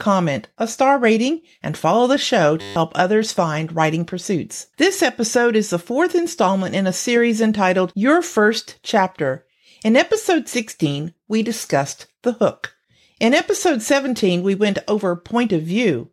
comment, a star rating, and follow the show to help others find writing pursuits. This episode is the fourth installment in a series entitled Your First Chapter. In episode 16, we discussed the hook. In episode 17, we went over point of view.